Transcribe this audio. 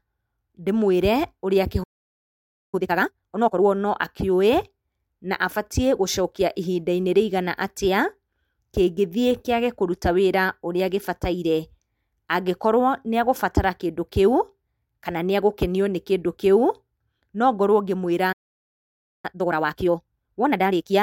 ndĩmwĩre ũrĩa kĩhũthĩkaga, onokorwo noakĩũĩ, na abatiĩ gũcokia ihinda-inĩ rĩigana atĩa, ngĩngithiĩ kĩage kũruta wĩra ũrĩa gĩbataire, angĩkorwo nĩegubatara kĩndũ kĩu, kana nĩ egũkenio nĩ kĩndũ kĩu, nongorwo ngĩmwĩra thogora wakĩo, wona ndarĩkia,